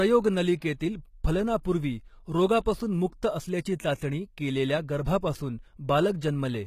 प्रयोगनलिकेतील फलनापूर्वी रोगापासून मुक्त असल्याची चाचणी केेलेल्या गर्भापासून बालक जन्मले.